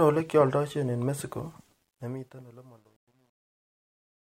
olegialdoishen eng mexiko nemiten olemaloo chemuuch keiip